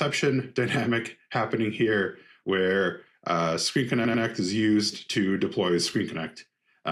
inception dynamic happening here where uh, Screen Connect is used to deploy Screen Connect.